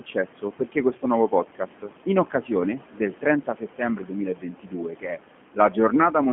successo? Perché questo nuovo podcast? In occasione del 30 settembre 2022, che è la giornata